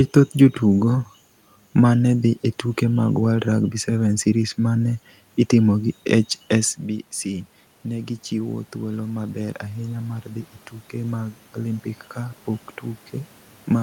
thoth jotugo ma ne dhi e tuke mag World Rugby Sevens Series ma ne itimo gi HSBC, ne gichiwo thuolo maber ahinya mar dhi e tuke mag Olimpik ka pok tuke mag